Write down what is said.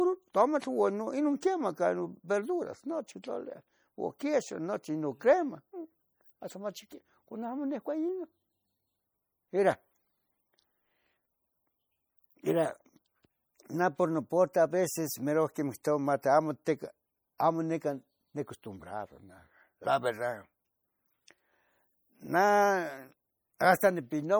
puro de tomatl uan inon quemah canon verduras nochi tlalia o queso nochi no crema mm, axan mach ihquin con neh amo nicua inon ira, ira neh por no porte aveces mero mehtoua mati amo tica amo nicah nicostumbrado, naah la verdad. Nah hasta nipinaoua